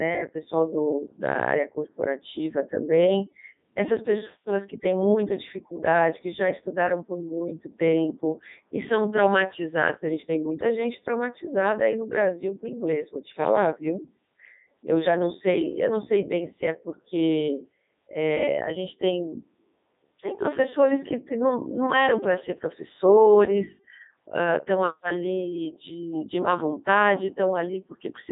né? Pessoal do, da área corporativa também. Essas pessoas que têm muita dificuldade, que já estudaram por muito tempo e são traumatizados, porque a gente tem muita gente traumatizada aí no Brasil com o inglês, vou te falar, viu? Eu já não sei, eu não sei bem se é porque é, a gente tem, tem professores que não, não eram para ser professores, estão ali de, de má vontade, estão ali porque precisam